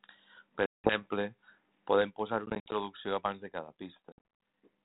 Per exemple, podem posar una introducció abans de cada pista.